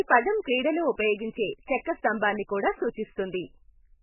పదం క్రీడలో ఉపయోగించే చెక్క స్తంభాన్ని కూడా సూచిస్తుంది.